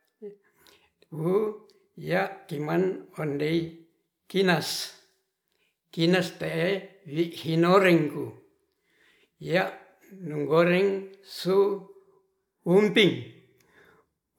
wuu ya kiman ondei kinas, kinas te'e wikhi norengku ya'nu goreng su unping,